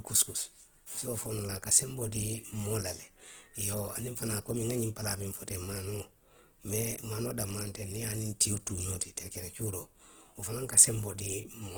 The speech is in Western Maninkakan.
kusikusi, nse wo fo noo le, a ka senboo dii moo la le. Iyoo aniŋ fanaŋ, komiŋ nŋa ňiŋ palaa nŋa miŋ fo i ye teŋ maanoo. Mee maanoo danmaŋ nteŋ, niŋ i ye a niŋ tiyoo tuu ňooti teŋ, tiya kere cuuroo, wo fanaŋ ka senboo dii moo